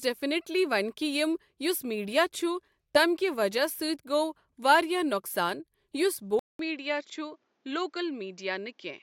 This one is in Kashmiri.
ڈٮ۪فنِٹلی ونہٕ کہِ یِم یُس میٖڈیا چھُ تمہِ کہِ وجہ سۭتۍ گوٚو واریاہ نۄقصان یُس بوٚڈ میٖڈیا چھُ لوکل میٖڈیا نہٕ کینٛہہ۔